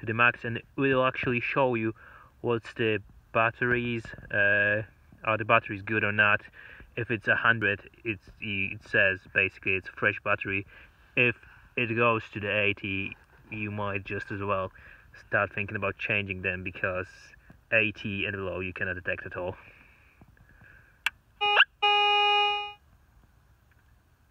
to the max and it will actually show you what's the batteries uh, are the batteries good or not if it's a hundred it's it says basically it's a fresh battery if it goes to the 80 you might just as well start thinking about changing them because 80 and below you cannot detect at all